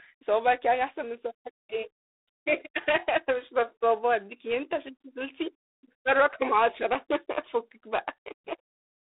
صوابعك يعني احسن من صوابعك ايه انا مش نصابة هديكي انت عشان انت وصلتي مختار رقم عشرة فكك بقى